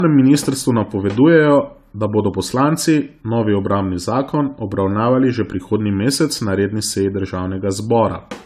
ministrstvu napovedujejo, da bodo poslanci novi obrambni zakon obravnavali že prihodnji mesec na redni seji državnega zbora.